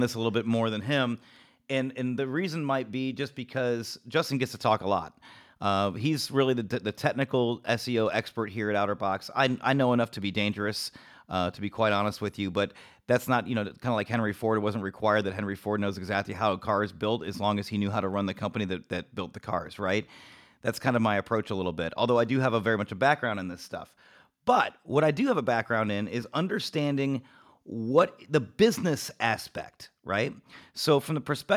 this a little bit more than him, and and the reason might be just because Justin gets to talk a lot. Uh, he's really the, the technical SEO expert here at Outerbox. I, I know enough to be dangerous, uh, to be quite honest with you, but that's not, you know, kind of like Henry Ford. It wasn't required that Henry Ford knows exactly how a car is built as long as he knew how to run the company that, that built the cars, right? That's kind of my approach a little bit, although I do have a very much a background in this stuff. But what I do have a background in is understanding what the business aspect, right? So, from the perspective